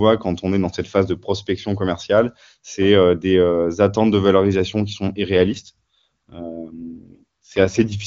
voit quand on est dans cette phase de prospection commerciale, c'est des attentes de valorisation qui sont irréalistes. c'est assez difficile